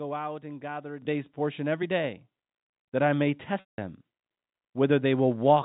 go out and gather a day's portion every day, that I may test them whether they will walk